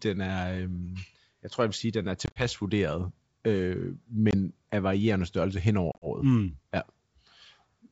den er, øh, jeg tror, jeg vil sige, den er tilpas vurderet, øh, men af varierende størrelse hen over året. Mm. Ja